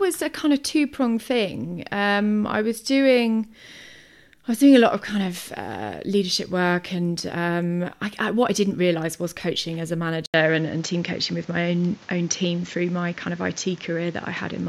was a kind of two prong thing. Um, I was doing. I was doing a lot of kind of uh, leadership work, and um, I, I, what I didn't realise was coaching as a manager and, and, team coaching with my own own team through my kind of IT career that I had in